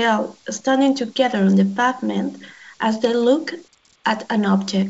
girl standing together on the pavement as they look at an object.